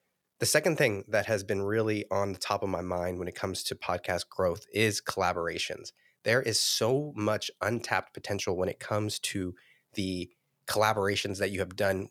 The second thing that has been really on the top of my mind when it comes to podcast growth is collaborations there is so much untapped potential when it comes to the collaborations that you have done